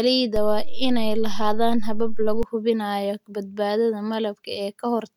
Beeralayda waa inay lahaadaan habab lagu hubinayo badbaadada malabka ee ka hortagga